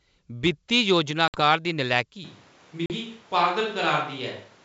वित्ती योजनाकार दी नलैकी मिगी पागल करा‘रदी ऐ ।